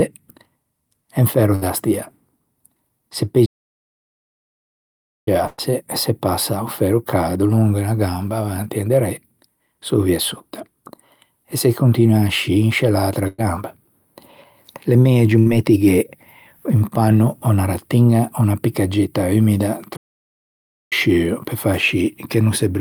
e un færo da stiâ. Se piggian l'asse e se passa o færo cado longo unna gamba avanti e inderê, sovia e sotta e se continua ascì in sce l'atra gamba. L'é megio mettighe un panno ò unna retiña ò unna piccaggetta umida tra tesciuo pe fa scì che no se